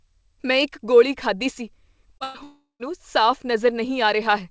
ਮੈਂ ਇੱਕ ਗੋਲੀ ਖਾਧੀ ਸੀ ਪਰ ਮੈਨੂੰ ਸਾਫ਼ ਨਜ਼ਰ ਨਹੀਂ ਆ ਰਿਹਾ ਹੈ